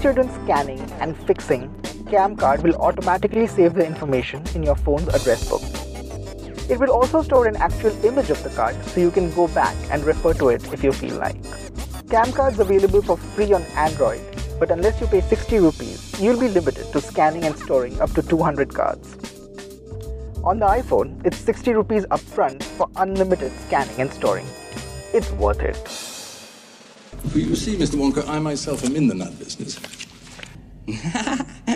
you're done scanning and fixing, CamCard will automatically save the information in your phone's address book. It will also store an actual image of the card so you can go back and refer to it if you feel like. is available for free on Android, but unless you pay 60 rupees, you'll be limited to scanning and storing up to 200 cards. On the iPhone, it's 60 rupees upfront for unlimited scanning and storing. It's worth it. Well, you see, Mr. Wonka, I myself am in the nut business.